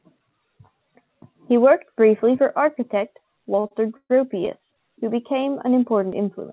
He worked briefly for architect Walter Gropius, who became an important influence.